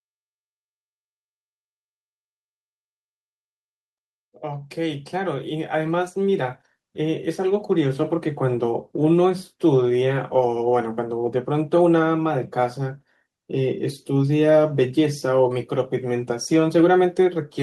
Ok, claro, y además, mira, eh, es algo curioso porque cuando uno estudia, o bueno, cuando de pronto una ama de casa eh, estudia belleza o micropigmentación, seguramente requiere